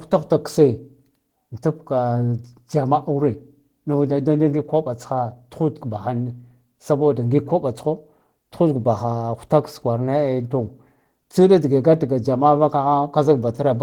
hatahata kse a tab ka jamaure nivude da ngig koɓa tsha tuhad bahan saboda ngig koɓa tsha tuhud boha huta ka kwarane tsa uda doge gatga jama'a vakaha kazak batra